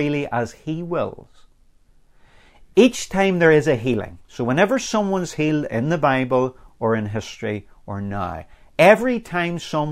freely as He wills. Each time there is a healing, so whenever someone's healed in the Bible or in history or now. Every time someone